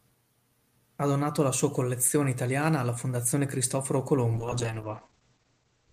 Ha donato la sua collezione italiana alla Fondazione Cristoforo Colombo a Genova.